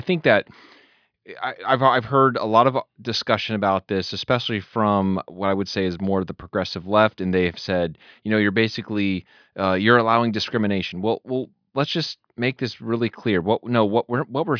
think that I, have I've heard a lot of uh, discussion about this, especially from what I would say is more the progressive left, and they have said, you know, you're basically uh, you're allowing discrimination. Well, well, let's just make this really clear. What no, what we're what we're